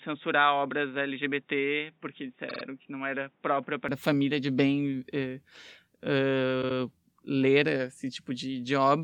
censurar obras LGBT porque disseram que não era própria para família de bem uh, ler esse tipo de, de,